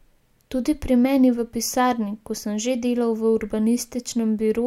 Tudi pri meni v pisarni, ko sem že delal v urbanističnem biroju,